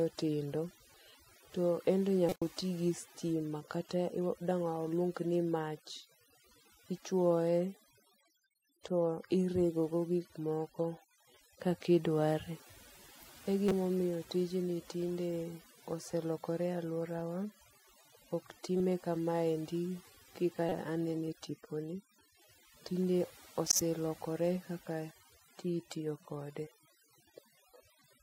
tindo. To ento nyaka oti gi sitima kata dang' waluong ni mach. Ichuoe to irego go gik moko kaka idware. Egimomiyo tijni tinde oselokore e aluora wa. Ok time kama endi kaka anene e tipo ni. Tinde oselokore kaka ti itiyo kode.